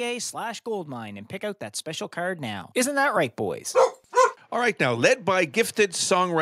slash goldmine and pick out that special card now. Isn't that right, boys? All right, now, led by gifted songwriter,